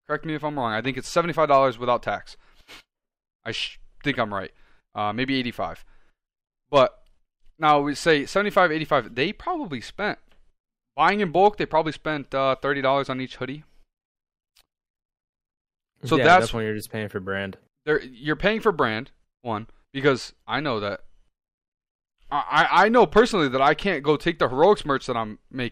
Correct me if I'm wrong. I think it's seventy five dollars without tax. I sh- think I'm right. Uh, maybe eighty five. But now we say 75 85 they probably spent Buying in bulk, they probably spent uh, thirty dollars on each hoodie. So yeah, that's, that's when you're just paying for brand. You're paying for brand one because I know that I, I know personally that I can't go take the heroics merch that I'm making